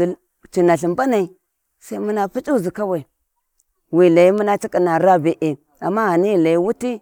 ci nalhi mbarai sai muna puc`uzi kawai wi ghu layi muna tiƙƙina raa bee amma ghai ghi layi wuti,